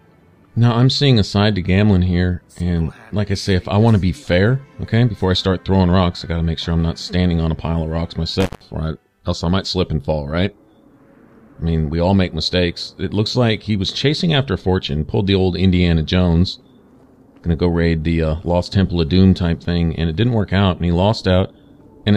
Now, I'm seeing a side to Gamlen here, and like I say, if I want to be fair, okay, before I start throwing rocks, I got to make sure I'm not standing on a pile of rocks myself, or I, else I might slip and fall, right? I mean, we all make mistakes. It looks like he was chasing after fortune, pulled the old Indiana Jones, gonna go raid the uh, Lost Temple of Doom type thing, and it didn't work out, and he lost out, and